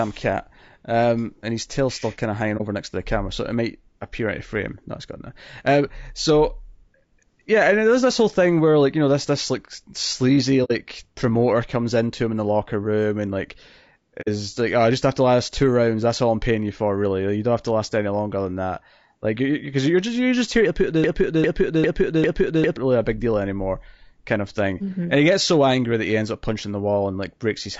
Damn cat. Um, and his tail's still kind of hanging over next to the camera, so it might appear out of frame. No, it's gone now. Um, so yeah, and there's this whole thing where like you know this this like sleazy like promoter comes into him in the locker room and like is like oh, I just have to last two rounds. That's all I'm paying you for, really. You don't have to last any longer than that. Like because you're just you're just here to put the really a big deal anymore, kind of thing. Mm-hmm. And he gets so angry that he ends up punching the wall and like breaks his